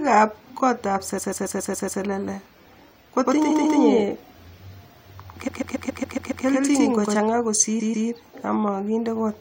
kotap selele kotinye kelchin kochang'a kosir yon mokinde kotap